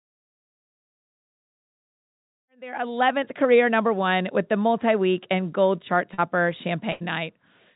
billion digital streams. And they recently earned their 11th career number one with the multi week and gold chart topper Champagne Night.